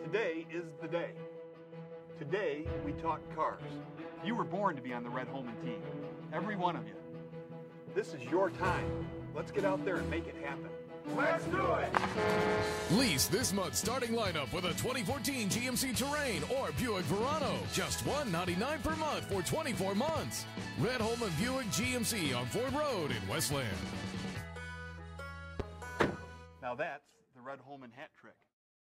Today is the day. Today, we talk cars. You were born to be on the Red Holman team, every one of you. This is your time. Let's get out there and make it happen. Let's do it! Lease this month's starting lineup with a 2014 GMC Terrain or Buick Verano. Just $199 per month for 24 months. Red Holman Buick GMC on Ford Road in Westland. Now that's the Red Holman hat trick.